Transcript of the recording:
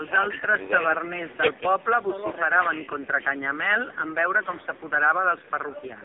Els altres taverners del poble vociferaven contra Canyamel en veure com s'apoderava dels parroquians.